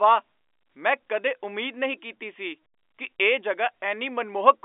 ਵਾਹ! ਮੈਂ ਕਦੇ ਉਮੀਦ ਨਹੀਂ ਕੀਤੀ ਸੀ ਕਿ ਇਹ ਜਗ੍ਹਾ ਇੰਨੀ ਮਨਮੋਹਕ